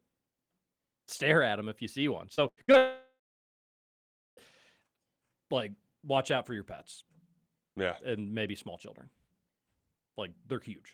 stare at them if you see one. So good. like, watch out for your pets. Yeah. And maybe small children. Like, they're huge.